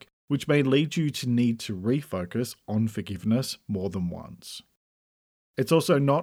which may lead you to need to refocus on forgiveness more than once. It's also not